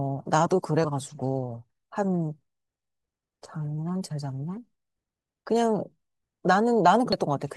나도 그래가지고, 한, 작년, 재작년? 그냥, 나는, 나는 그랬던 것 같아.